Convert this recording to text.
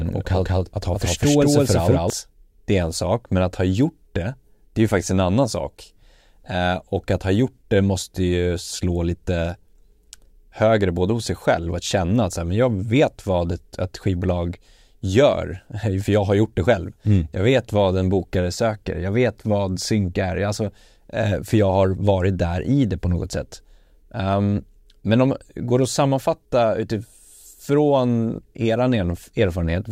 och att, att, ha förståelse för allt, det är en sak, men att ha gjort det, det är ju faktiskt en annan sak. Uh, och att ha gjort det måste ju slå lite högre både hos sig själv, att känna att så här, men jag vet vad ett, ett skivbolag gör, för jag har gjort det själv. Mm. Jag vet vad en bokare söker, jag vet vad synk är, alltså, eh, för jag har varit där i det på något sätt. Um, men om, går det att sammanfatta utifrån er erfarenhet,